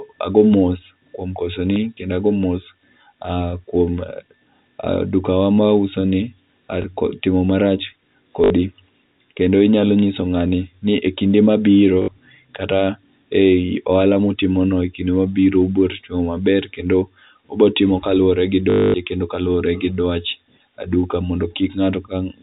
ago mos kuom kosoni kendo ago mos kuom dukawa mawauso ni timo marach kodi. Kendo inyalo nyiso ngani ni e kinde mabiro kata ei ohala mutimo no e kinde mabiro ubo rito maber kendo ubo timo kaluore gi dwache kendo kaluore gi dwach duka mondo kik ngato,